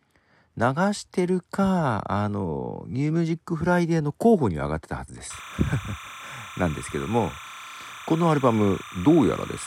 流してるか、あの、ニューミュージックフライデーの候補に上がってたはずです。なんですけども、このアルバム、どうやらです